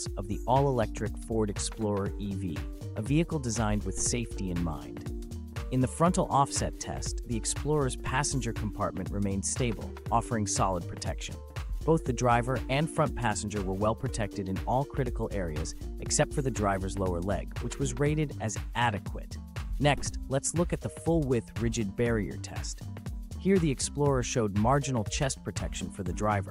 of the all-electric Ford Explorer EV, a vehicle designed with safety in mind. In the frontal offset test, the Explorer's passenger compartment remained stable, offering solid protection. Both the driver and front passenger were well protected in all critical areas except for the driver's lower leg, which was rated as adequate. Next, let's look at the full-width rigid barrier test. Here, the Explorer showed marginal chest protection for the driver.